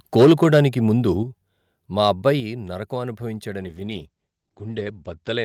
కోలుకోడానికి ముందు మా అబ్బాయి నరకం అనుభవించాడని విని గుండె బద్దలైనట్టు